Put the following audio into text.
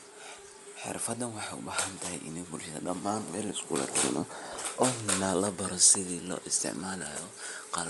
Xirfaddan waxay u baahan tahay in bulshada dhammaan meel la iskugu keeno oo la baro sidii loo isticmaali lahaa